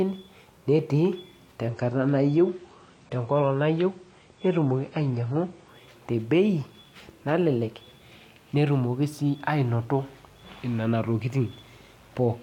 tenkolong nayiau netumoki ainyangu tebei nalelek